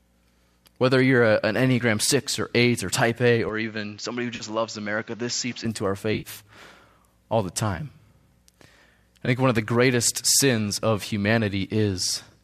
Whether you're a, an Enneagram 6 or 8 or type A or even somebody who just loves America, this seeps into our faith all the time. I think one of the greatest sins of humanity is